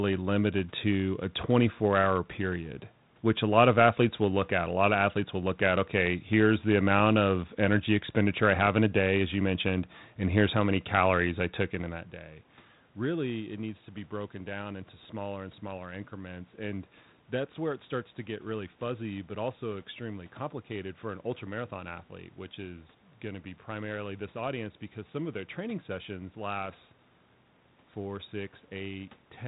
limited to a 24-hour period, which a lot of athletes will look at. A lot of athletes will look at, okay, here's the amount of energy expenditure I have in a day as you mentioned, and here's how many calories I took in in that day really it needs to be broken down into smaller and smaller increments and that's where it starts to get really fuzzy but also extremely complicated for an ultra marathon athlete which is going to be primarily this audience because some of their training sessions last four six eight ten